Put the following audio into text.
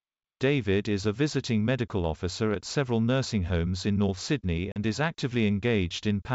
David is a visiting medical officer at several nursing homes in North Sydney and is actively engaged in